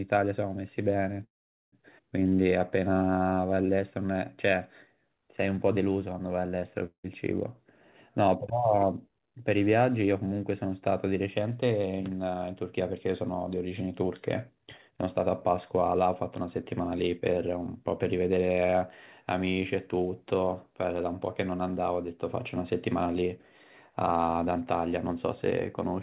Italia siamo messi bene, quindi appena vai all'estero, non è- cioè sei un po' deluso quando vai all'estero il cibo. No, però per i viaggi io comunque sono stato di recente in, in Turchia perché sono di origini turche, sono stato a Pasqua, là ho fatto una settimana lì per un po' per rivedere amici e tutto, per- da un po' che non andavo ho detto faccio una settimana lì ad Antalya, non so se